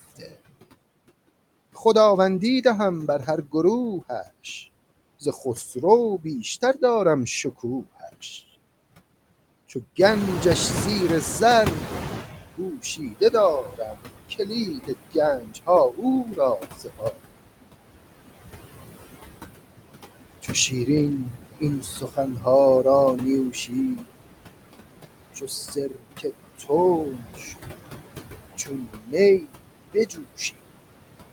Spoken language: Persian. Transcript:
خداوندی دهم بر هر گروهش ز خسرو بیشتر دارم شکوهش چو گنجش زیر زر پوشیده دارم کلید گنج ها او را سپارم چو شیرین این سخنها را نیوشید چو سرکه تند شد چون می بجوشید